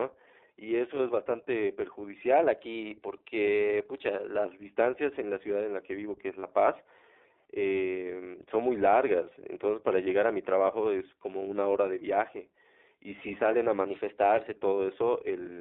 ¿no? Y eso es bastante perjudicial aquí porque, pucha, las distancias en la ciudad en la que vivo, que es La Paz, em, son muy largas. Entonces, para llegar a mi trabajo es como una hora de viaje. Y si salen a manifestarse, todo eso, el